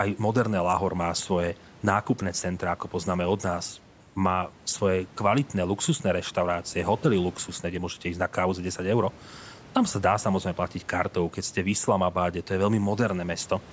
aj moderné Lahor má svoje nákupné centra, ako poznáme od nás, má svoje kvalitné luxusné reštaurácie, hotely luxusné, kde môžete ísť na kávu za 10 eur, tam sa dá samozrejme platiť kartou, keď ste v Islamabáde, to je veľmi moderné mesto,